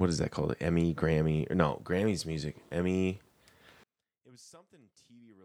what is that called? Emmy, Grammy, or no, Grammy's music, Emmy. It was something TV